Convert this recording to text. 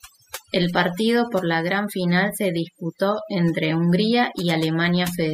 El partido por la gran final se disputó entre Hungría y Alemania